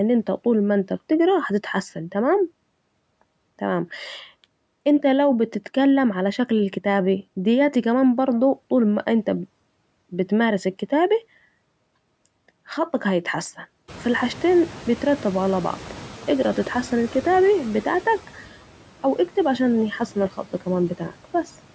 أنت طول ما انت بتقري هتتحسن تمام ، انت لو بتتكلم على شكل الكتابة دياتي كمان بردوا طول ما انا بتمارس الكتابه خطك هيتحسن فا الحاجتين بيترتبو على بعض اقري تتحسن الكتابه بتعتك او اكتب علشان يتحسن الخط كمان بتاعك